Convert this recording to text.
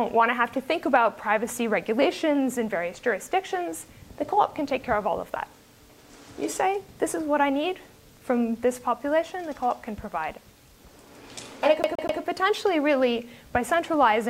don't want to have to think about privacy regulations in various jurisdictions. The co-op can take care of all of that. You say, this is what I need from this population, the co-op can provide. And it could potentially really, by centralizing